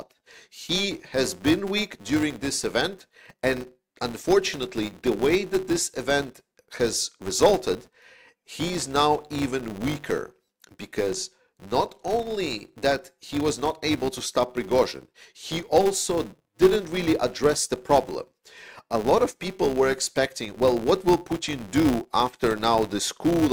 He has been weak during this event, and unfortunately, the way that this event has resulted, he is now even weaker because not only that he was not able to stop Prigozhin, he also didn't really address the problem a lot of people were expecting well what will putin do after now the coup